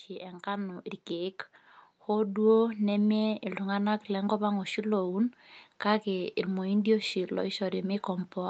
enkano irkiek oo duo nemeltunganak oshi lenkop aag oun kake irmoindi oahibloishori mikomboa